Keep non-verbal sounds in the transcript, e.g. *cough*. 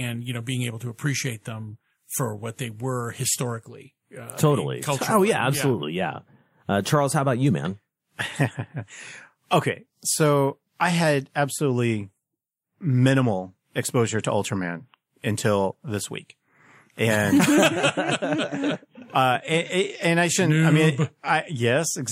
and, you know, being able to appreciate them for what they were historically. Uh, totally. Oh yeah, absolutely. Yeah. yeah. Uh, Charles, how about you, man? *laughs* okay. So I had absolutely minimal exposure to Ultraman until this week. And, *laughs* uh, and, and, I shouldn't, Noob. I mean, I, yes,